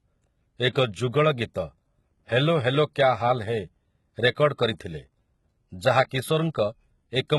ଏକ ଯୁଗଳଗୀତ 'hello hello Kya Haal Hai' record କରିଥିଲେ, ଯାହା କିଶୋରଙ୍କ